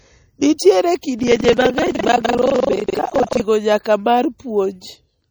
nitiere kidienje mang'eny mag rombe ka oting'o nyaka mar puonj